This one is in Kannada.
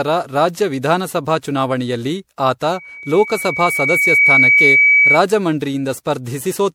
ರಾಜ್ಯ ವಿಧಾನಸಭಾ ಚುನಾವಣೆಯಲ್ಲಿ, ಆತ ಲೋಕಸಭಾ ಸದಸ್ಯ ಸ್ಥಾನಕ್ಕೆ ರಾಜಮಂಡ್ರಿಯಿಂದ ಸ್ಪರ್ಧಿಸಿ